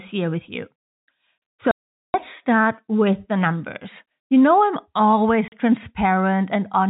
year with you. So let's start with the numbers. You know, I'm always transparent and